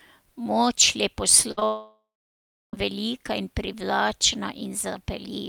Moč leposlovja velika in privlačna in zapeljiva.